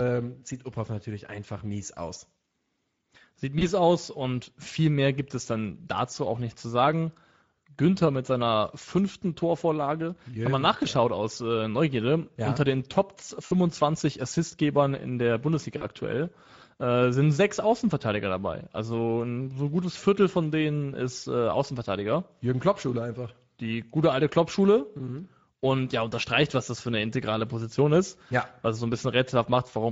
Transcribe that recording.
äh, sieht Uphoff natürlich einfach mies aus. Sieht mies aus und viel mehr gibt es dann dazu auch nicht zu sagen. Günther mit seiner fünften Torvorlage. Jö, Haben wir nachgeschaut aus äh, Neugierde. Ja. Unter den Top 25 Assistgebern in der Bundesliga aktuell äh, sind sechs Außenverteidiger dabei. Also ein so gutes Viertel von denen ist äh, Außenverteidiger. Jürgen Kloppschule einfach. Die gute alte Kloppschule. Mhm. Und ja, unterstreicht, was das für eine integrale Position ist. Ja. Was es so ein bisschen rätselhaft macht, warum